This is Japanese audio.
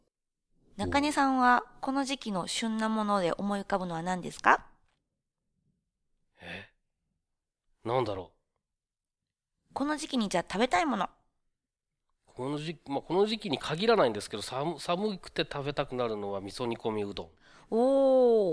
中根さんはこの時期の旬なもので思い浮かぶのは何ですかえなんだろうこの時期にじゃあ食べたいもの。この時期、まあ、この時期に限らないんですけど、寒、寒くて食べたくなるのは味噌煮込みうどん。お